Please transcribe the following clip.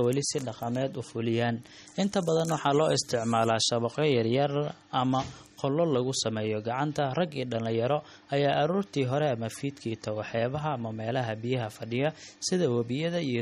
weli si dhaqameed u fuliyaan. Inta badan waxaa loo isticmaalaa shabaqyo yaryar ama qoollo lagu sameeyo gacanta. Rag iyo dhalinyaro ayaa aroortii hore ama fiidkii tago xeebaha ama meelaha biyaha fadhiya sida webiyada iyo